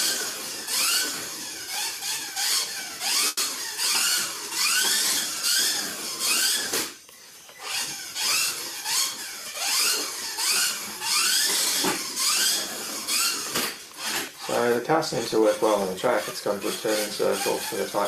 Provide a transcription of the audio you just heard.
the car seems to work well on the track. It's got a good turning circle for the tight